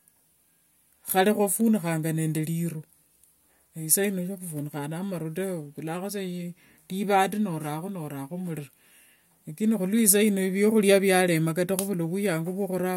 Khale khwafunikhanga nende liru, na isaino sikhufunikhanfa nende maru ta. Khuvukulakho sa livati norakho norakho muliro. Lakini khulweisaino vyakhulia vyalema kata khuvula vwiyango vyakhurakho